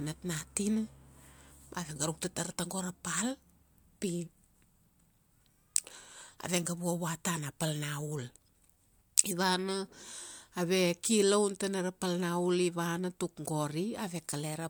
natnatina, avega ruk tatar tago ra pal, pi avega vua vua tana. A pal na ul. I vana, ave kilaun tana ra pal na ul ivana tuk gori, ave kale ra